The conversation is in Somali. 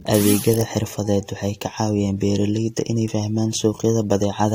Adeegyada xirfadeed waxay ka caawiyaan beeralayda inay fahmaan suuqyada badeecadaha.